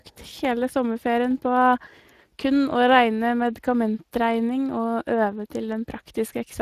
brukt hele sommerferien på kun å regne medikamentregning og øve til den praktiske